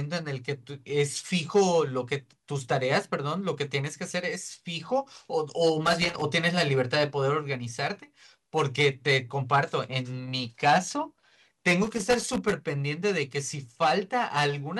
en el que tú- es fijo lo que tus tareas, perdón, lo que tienes que hacer es fijo o, o más bien o tienes la libertad de poder organizarte? Porque te comparto, en mi caso, tengo que estar súper pendiente de que si falta alguna